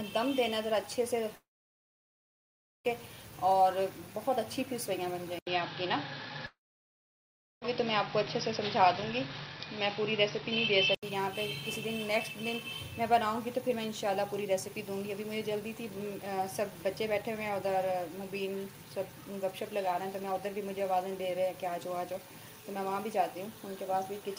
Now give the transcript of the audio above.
दम देना ज़रा अच्छे से करके और बहुत अच्छी फिर सवैयाँ बन जाएंगी आपकी ना जाओगी तो मैं आपको अच्छे से समझा दूँगी मैं पूरी रेसिपी नहीं दे सकी यहाँ पे किसी दिन नेक्स्ट दिन मैं बनाऊँगी तो फिर मैं इन पूरी रेसिपी दूँगी अभी मुझे जल्दी थी सब बच्चे बैठे हुए हैं उधर मुबीन सब गपशप लगा रहे हैं तो मैं उधर भी मुझे आवाज़ें दे रहे हैं कि आ जाओ आ जाओ तो मैं वहाँ भी जाती हूँ उनके पास भी किचन